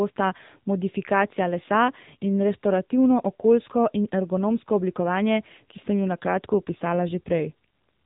bosta modifikacija lesa in restorativno okoljsko in ergonomsko oblikovanje, ki sem ju na kratko opisala že prej.